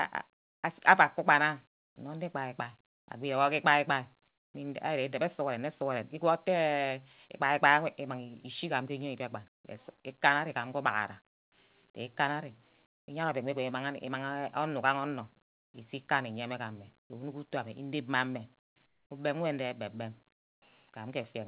ah ava ku ben nna onor igbai gbai ogo ire-wor ke igbia-gbai, ari ere edbe sughuren ne sughuren igua atte igbai-gbai imangi ischgai ke eyoi mbiakpan je kana arigam ke ubaghara, je ikana ari imangha oven wor ari onor ugaha onor iseh ikanna iyeah ka ame unug utu ama inep mme ame ke ugbem- wer nde egbem gbem gam ke efia